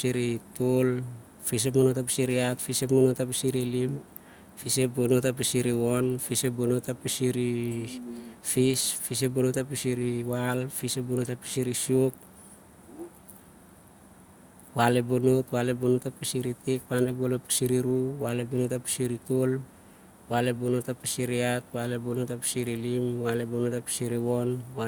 itol, ifis ep- bono't arpisir ihat, ifis ep- bono't arpisir ilim, ifis ep- bono't arpisir iwon, ifis ep- bono't arpisir ifis ep- bono't arpisir iwal, ifis ep- bono't arpisir isiwo'k, iwal ep bono't, iwal ep- bono't arpisir itik iwal ep- bono't arpisir iru, iwal ep- bono't arpisir ito'l, iwal ep- bono't arpisir ihat, iwal ep- bono't arpisir ilim, iwal ep- bono't arpisir ilim, iwal